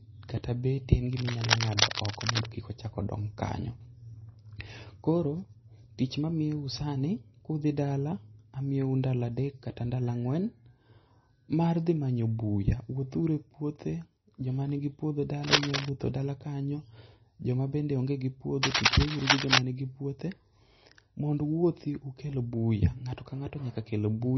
kata beti en giminyalo ng'ado oko mondo kik ochak odong kanyo . Koro tich mwamiyo u sani kudhi dala amiyou ndala adek kata ndala ang'wen mar dhi manyo buya wuothuru e puothe joma nigi puodho dala unyalo wuothe dala kanyo joma bende onge gi puodho tudre uru kod joma nigi puothe mondo uwuothi ukel buya ng'ato ka ng'ato nyaka kel buya